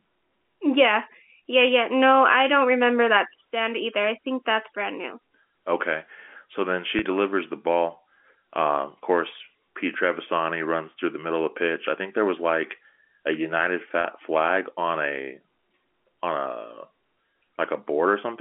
Yeah. Yeah, yeah. No, I don't remember that stand either. I think that's brand new. Okay. So then she delivers the ball. Uh, of course, Pete Trevisani runs through the middle of the pitch. I think there was like a United fat flag on a on a like a board or something.